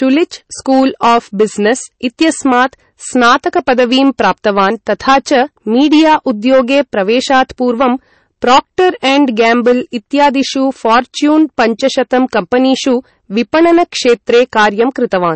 Schulich school of business इत्यस्मात् स्नातकपदवीं प्राप्तवान् तथा च मीडिया उद्योगे प्रवेशात् पूर्वं प्रोक्टर् एण्ड् गैम्बल् इत्यादिषु फॉर्च्यून् पञ्चशतं कम्पनीषु विपणनक्षेत्रे कार्यं कृतवान्